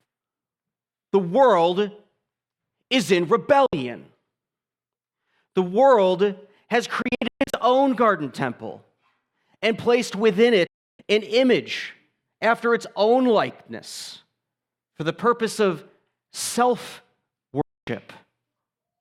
the world is in rebellion. The world has created its own garden temple and placed within it an image after its own likeness for the purpose of self worship